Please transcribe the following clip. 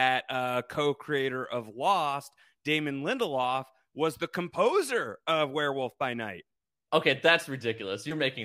that uh, co-creator of Lost, Damon Lindelof, was the composer of Werewolf by Night? Okay, that's ridiculous. You're making